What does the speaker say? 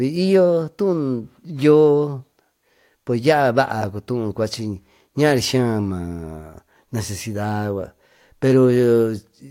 y yo tuú yoó yaauba cutuú ñaari sya necesida yucua pero